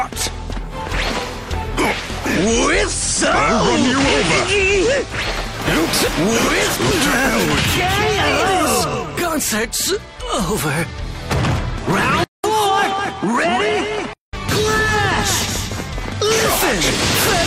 gut! With some... I'll run you over! With... Concert's over. Round four, ready, clash! Listen for the